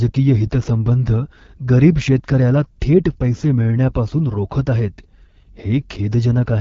राजकीय हितसंबंध गरीब शेतकऱ्याला थेट पैसे मिळण्यापासून रोखत आहेत, हे खेदजनक